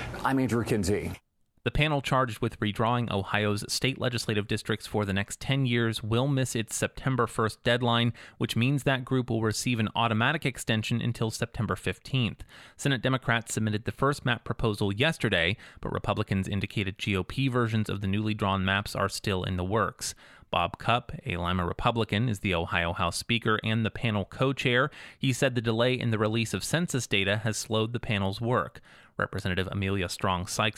I'm Andrew Kinsey. The panel charged with redrawing Ohio's state legislative districts for the next 10 years will miss its September 1st deadline, which means that group will receive an automatic extension until September 15th. Senate Democrats submitted the first map proposal yesterday, but Republicans indicated GOP versions of the newly drawn maps are still in the works. Bob Cupp, a Lima Republican, is the Ohio House Speaker and the panel co chair. He said the delay in the release of census data has slowed the panel's work. Representative Emilia Strong Sykes